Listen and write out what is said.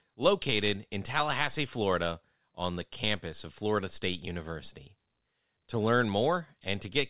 located in Tallahassee, Florida, on the campus of Florida State University. To learn more and to get